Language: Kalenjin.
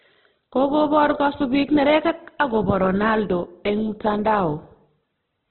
Kogobor kasubik nerekek agobo Ronaldo eng mtandao